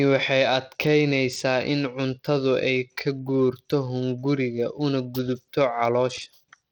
waxay adkeyneysaa in cuntadu ay ka guurto hunguriga una gudubto caloosha.